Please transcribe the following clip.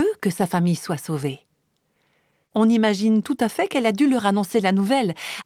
que sa famille soit sauvée. On imagine tout à fait qu'elle a dû leur annoncer la nouvelle.